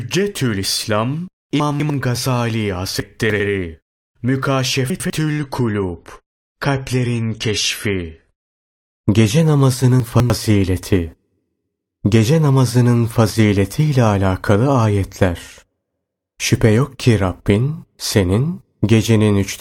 Hüccetül İslam İmam Gazali Hazretleri Mükaşefetül Kulub Kalplerin Keşfi Gece namazının fazileti Gece namazının Fazileti ile alakalı ayetler Şüphe yok ki Rabbin senin gecenin üçte